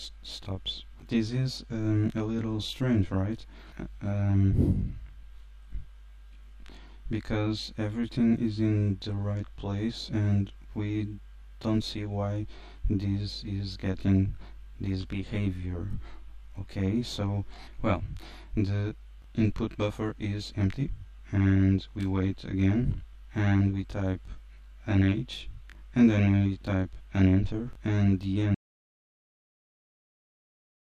stops this is um, a little strange right uh, um, because everything is in the right place and we don't see why this is getting this behavior okay so well the input buffer is empty and we wait again and we type an H and then we type an enter and the enter